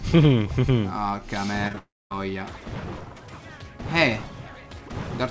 Porca oh, merda, boia. Eh.